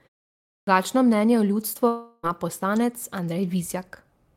Drugačno mnenje o ljudstvu ima poslanec Andrej Vizjak.